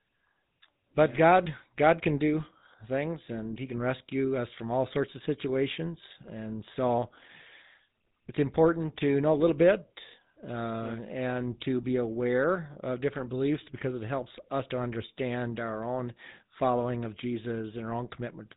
But yeah. God, God can do things, and He can rescue us from all sorts of situations, and so it's important to know a little bit uh, right. and to be aware of different beliefs because it helps us to understand our own following of Jesus and our own commitment to